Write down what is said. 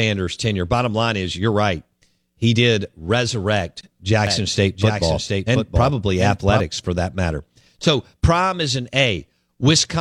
Sanders tenure. Bottom line is, you're right he did resurrect Jackson State football and probably athletics for that matter. So prime is an A.